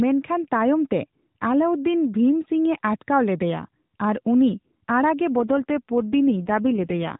ᱢᱮᱱᱠᱷᱟᱱ ᱛᱟᱭᱚᱢᱛᱮ, ᱟᱞᱟᱩᱫᱫᱤᱱ ᱵᱷᱤᱢ ᱥᱤᱝᱮ ᱟᱴᱠᱟᱣ ᱞᱮᱫᱮᱭᱟ ᱟᱨ ᱩᱱᱤ ᱟᱲᱟᱜᱮ ᱵᱚᱫᱚᱞᱛᱮ ᱯᱚᱫᱫᱤᱱᱤᱭ ᱫᱟᱵᱤ ᱞᱮᱫᱮᱭᱟ ᱾